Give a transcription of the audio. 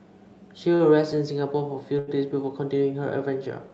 she will rest in Singapore for a few days before continuing her adventure